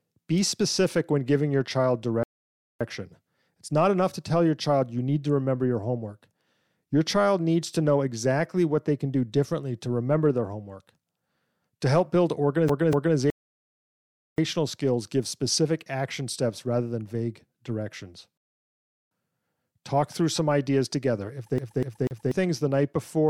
Be specific when giving your child direction. It's not enough to tell your child you need to remember your homework. Your child needs to know exactly what they can do differently to remember their homework. To help build organizational skills, give specific action steps rather than vague directions. Talk through some ideas together. If they things the night before